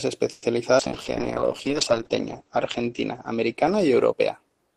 especializadas en genealogía salteña, argentina, americana y europea.